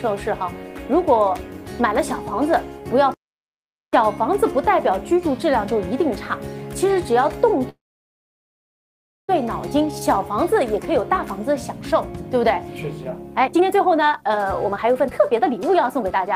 受是哈，如果买了小房子，不要小房子不代表居住质量就一定差。其实只要动对脑筋，小房子也可以有大房子的享受，对不对？确实啊。哎，今天最后呢，呃，我们还有一份特别的礼物要送给大家，